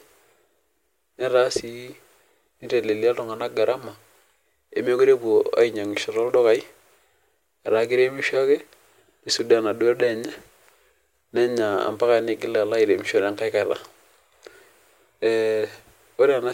netaa sii niteleliaa iltung'ana garama nemeekure epuo aainyang'isho too ldukai etaakiremisho ake neisudoo ena duo daa enye, nenya ampaka neigil alo airemisho enkae kata. Ee ore